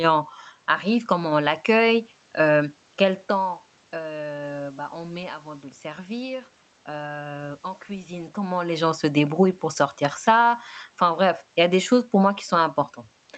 client arrive, comment on l'accueille, euh, quel temps euh, bah, on met avant de le servir, euh, en cuisine, comment les gens se débrouillent pour sortir ça. Enfin bref, il y a des choses pour moi qui sont importantes.